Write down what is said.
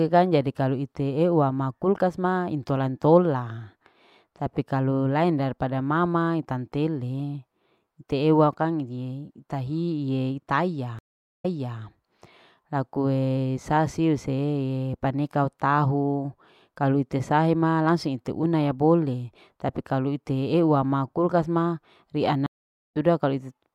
kang jadi laku ite eua ma kulkas ma intola. ntola tapi kalu laen daripada mama itan telee tee ua kang hiee ita hihie itaya lakuee isa siu see eye paneka otahu kalu ite sahe ma langsug ite una ya bole tapi kalu ite heeua ma kulkas ma ria nadi tudo kalu ite